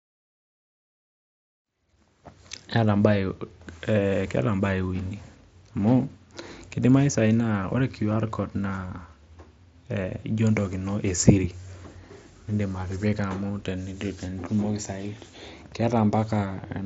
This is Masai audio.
Ore qr code na keeta mbaa uni amu kidimayu tanakata ore qr code na ijo entoki ino esiri keeta mbaka